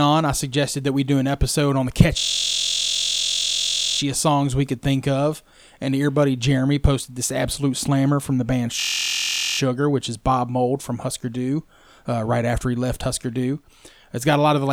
on, I suggested that we do an episode on the catchiest songs we could think of, and ear buddy Jeremy posted this absolute slammer from the band Sugar, which is Bob Mould from Hüsker Dü, uh, right after he left Hüsker Dü. It's got a lot of